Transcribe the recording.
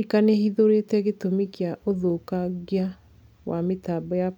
niihithuritie gitũmi kia ũthũkangia wa mitambo wa